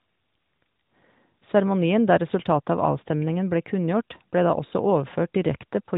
Seremonien der resultatet av avstemningen ble kunngjort, ble da også overført direkte på